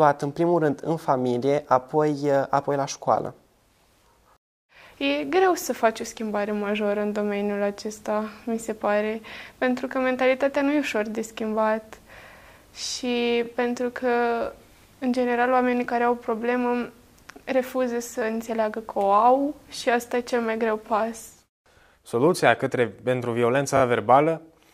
în primul rând în familie, apoi, apoi la școală. E greu să faci o schimbare majoră în domeniul acesta, mi se pare, pentru că mentalitatea nu e ușor de schimbat și pentru că, în general, oamenii care au problemă refuză să înțeleagă că o au și asta e cel mai greu pas Soluția către, pentru violența verbală